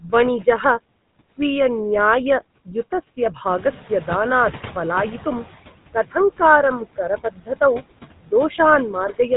वणिजः स्वीयन्याय्ययुतस्य भागस्य दानात् पलायितुं कथङ्कारं करपद्धतौ दोषान् मार्गयन्ते